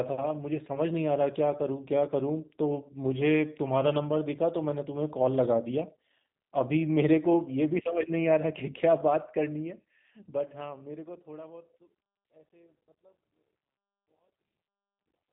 था मुझे समझ नहीं आ रहा क्या करूं क्या करूं तो मुझे तुम्हारा नंबर दिखा तो मैंने तुम्हें कॉल लगा दिया अभी मेरे को ये भी समझ नहीं आ रहा कि क्या बात करनी है बट हाँ मेरे को थोड़ा बहुत ऐसे मतलब बहुत ही खुराफाती